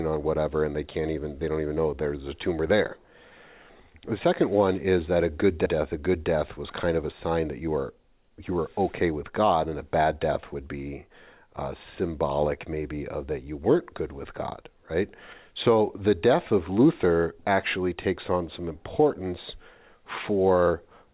on whatever and they can't even, they don't even know there's a tumor there. The second one is that a good death death, a good death was kind of a sign that you were you were okay with God, and a bad death would be uh, symbolic maybe of that you weren't good with God, right? So the death of Luther actually takes on some importance for